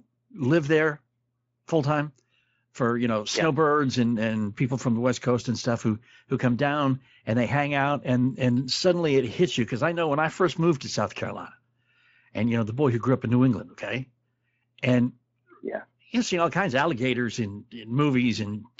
live there full time, for you know snowbirds yeah. and and people from the West Coast and stuff who who come down and they hang out and and suddenly it hits you because I know when I first moved to South Carolina, and you know the boy who grew up in New England, okay, and yeah, you've seen all kinds of alligators in, in movies and